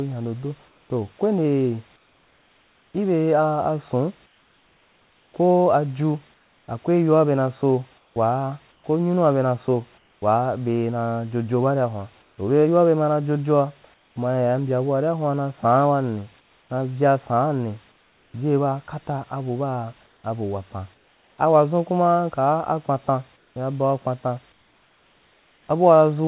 nyadodo, toh kawende ibè sun ko ajiu akwe yoa be naso waa k nyunua be na so waa be na ʒojo jojoa uma ya buariahun na sa an wanni na vya saanni ji yeba kata abubaa abu wapan a wadʒun kuma kaa kpatan bena baura kpan tanabua dʒu